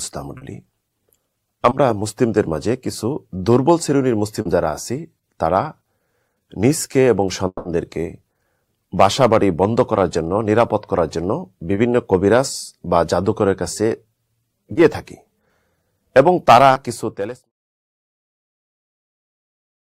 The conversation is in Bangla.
শ্রোতা মণ্ডলী আমরা মুসলিমদের মাঝে কিছু দুর্বল শ্রেণীর মুসলিম যারা আছি তারা নিজকে এবং সন্তানদেরকে বাসা বাড়ি বন্ধ করার জন্য নিরাপদ করার জন্য বিভিন্ন কবিরাজ বা জাদুকরের কাছে গিয়ে থাকি এবং তারা কিছু তেলেসমাতি দেখিয়ে বলে যে শয়তান থেকে বা